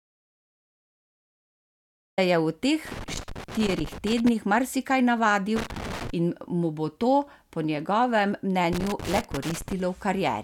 se je v teh štirih tednih marsikaj navadil in mu bo to po njegovem mnenju le koristilo v karieri.